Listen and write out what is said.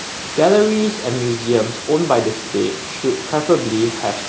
galleries and museums owned by the state should preferably have